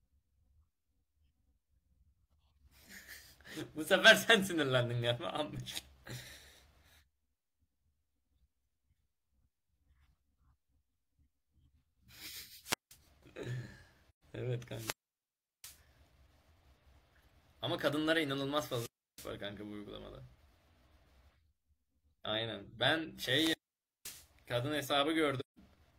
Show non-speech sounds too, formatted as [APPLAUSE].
[LAUGHS] Bu sefer sen sinirlendin galiba [LAUGHS] anlaşıldı. Evet Ama kadınlara inanılmaz var kanka bu uygulamada. Aynen. Ben kadın hesabı gördüm.